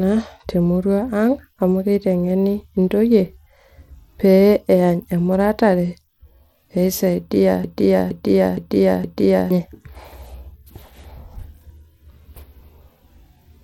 temurua ang' amu kelikini ntoyie pee epal esiai emuratere amu kisaidia lenye.